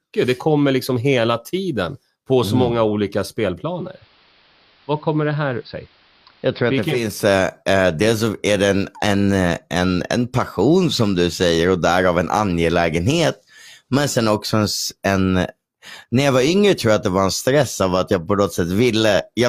Det kommer liksom hela tiden på så mm. många olika spelplaner. Vad kommer det här sig? Jag tror att Vilken... det finns, eh, eh dels är det en, en, en, en passion som du säger och därav en angelägenhet. Men sen också en, en när jag var yngre tror jag att det var en stress av att jag på något sätt ville, jag